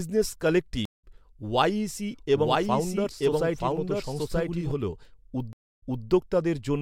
business collective, YEC এবং founders সোসাইটির মতো সংস্থাগুলি হলো উদ্যোক্তাদের জন্য